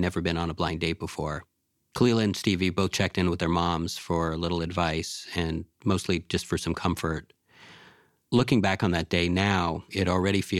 never been on a blind date before. Kalila and Stevie both checked in with their moms for a little advice and mostly just for some comfort. Looking back on that day now, it already